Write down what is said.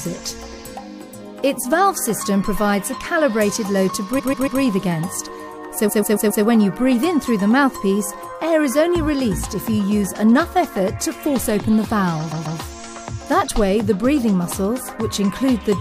it. Its valve system provides a calibrated load to breathe against, so when you breathe in through the mouthpiece, air is only released if you use enough effort to force open the valve. That way, the breathing muscles, which include the